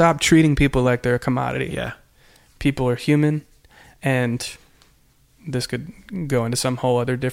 treating people like they're a commodity. Yeah. People are human and this could go into some whole other different